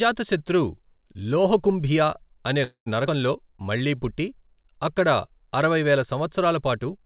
అజాతశత్రు 'లోహకుంభియా' అనే నరకంలో మళ్ళీ పుట్టి, అక్కడ అరవై వేల సంవత్సరాల పాటు